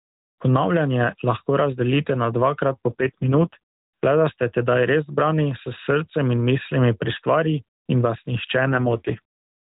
Ponavljanje lahko razdelite na dvakrat po pet minut, le da ste tedaj res zbrani, s srcem in mislimi pri stvari, in vas nihče ne moti.